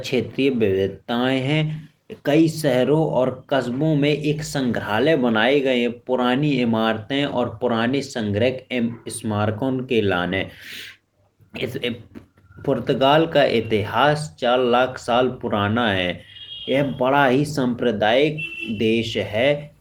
क्षेत्रीय विशेषताएँ हैं। कई शहरों और कस्बों में कई संग्रहालय बनाए गए हैं। पुरानी इमारतें और पुरानी संग्रहालय स्मारकों के लाने पुर्तगाल का इतिहास चार लाख साल पुराना है। यह बड़ा ही समुदाय देश है।